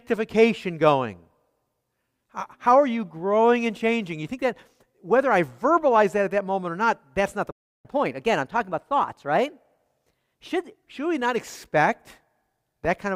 sanctification going? How are you growing and changing? You think that whether I verbalize that at that moment or not, that's not the point. Again, I'm talking about thoughts, right? Should, should we not expect that kind of